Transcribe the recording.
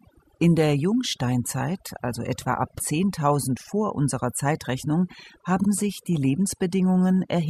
In der Jungsteinzeit, also etwa ab 10.000 vor unserer Zeitrechnung, haben sich die Lebensbedingungen